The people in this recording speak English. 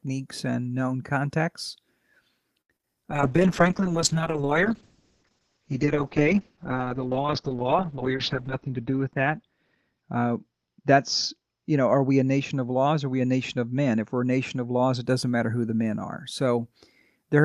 techniques and known contacts. Uh, ben Franklin was not a lawyer. He did okay. Uh, the law is the law. Lawyers have nothing to do with that. Uh, that's you know, are we a nation of laws? Are we a nation of men? If we're a nation of laws, it doesn't matter who the men are. So there